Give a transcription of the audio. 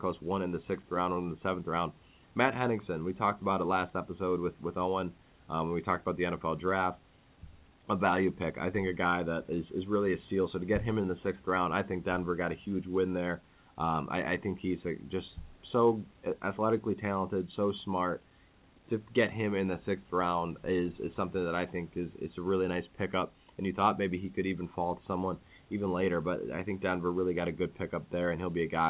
one in the sixth round, one in the seventh round. Matt Henningsen, we talked about it last episode with, with Owen um, when we talked about the NFL draft. A value pick. I think a guy that is, is really a steal. So to get him in the sixth round, I think Denver got a huge win there. Um, I, I, think he's a, just so athletically talented, so smart to get him in the sixth round is is something that I think is is a really nice pickup. And you thought maybe he could even fall to someone even later, but I think Denver really got a good pickup there, and he'll be a guy